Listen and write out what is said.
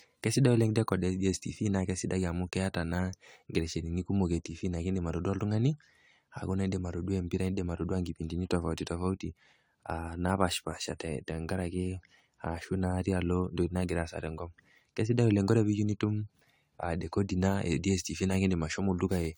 Kesidai oleng decoda e tv naa kesidai amu keata naa inkitesheni kumok nindim atodua oltung'ani, indim atodua empira, indim atodua inkipindini tofauti tofauti naapaashipashaa tenkarake ashu naa tialo intokitin nagira aasa tenkop. Kesidai oleng, ore pee iyeu nitum decoda ino e tv naa indim ashomo olduka